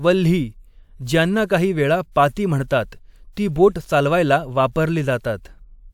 वल्ही, ज्यांना काही वेळा पाती म्हणतात, ती बोट चालवायला वापरली जातात.